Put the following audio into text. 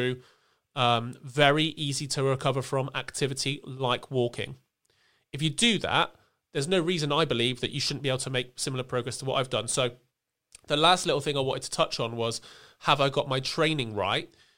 um, very easy to recover from activity like walking? If you do that, there's no reason I believe that you shouldn't be able to make similar progress to what I've done. So, the last little thing I wanted to touch on was have I got my training right?